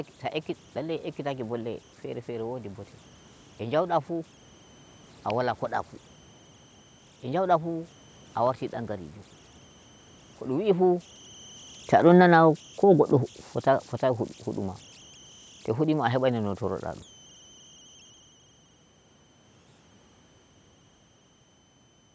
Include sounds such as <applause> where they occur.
ekki lallai ekkitaki bolde fere fere wodi bone, e njauda fuu a wala kodaku. <noise> e njauda fuu a warti dan garijo, <noise> ko dum wi'i fuu ta dom nana ko goɗɗo fota fotayi hu huduma, <noise> to'o hudima a hebai no myotororadum <noise> <hesitation>